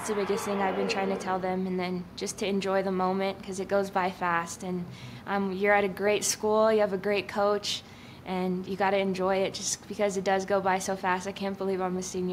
the biggest thing I've been trying to tell them. And then just to enjoy the moment because it goes by fast. And um, you're at a great school, you have a great coach and you got to enjoy it just because it does go by so fast. I can't believe I'm a senior.